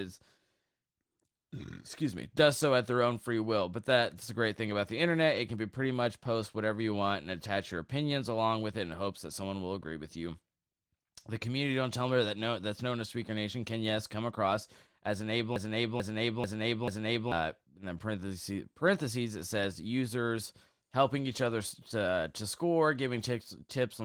is, excuse me, does so at their own free will. But that's the great thing about the internet. It can be pretty much post whatever you want and attach your opinions along with it in hopes that someone will agree with you. The community on Tumblr that no, that's known as Tweaker Nation can, yes, come across as enabling uh, and then parentheses, parentheses, it says users helping each other to, to score, giving tips, tips